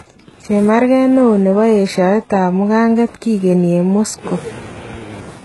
Chemarket neon nebo yeshaeet ab mukaanket kigeni en Moscow